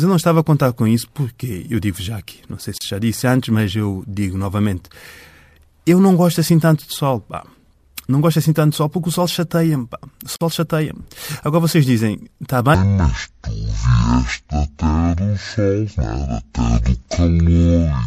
eu não estava a contar com isso porque, eu digo já aqui, não sei se já disse antes, mas eu digo novamente: eu não gosto assim tanto de sol. Pá. Não gosto assim tanto de sol porque o sol chateia-me. O sol chateia-me. Agora vocês dizem: está bem, mas tu vieste da terra do sol, né? da terra do calor e